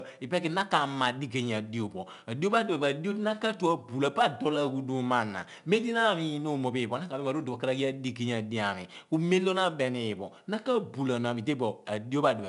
I peeh kidi na kama digey adio pho, adi pho adiphe pho adio di na katue abula pa adool aghuduum mo a na memdi na amii n omoophi phen pho na ka beem ni ma rodon pho okara ghi adigey adio ami. ku mem lo na mem epho, na ka buula adio pho adiphe